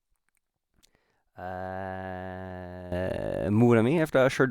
Mora mi er fra Stjørdal.